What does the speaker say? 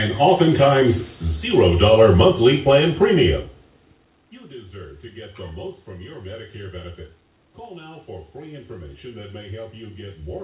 and oftentimes $0 monthly plan premium. You deserve to get the most from your Medicare benefits. Call now for free information that may help you get more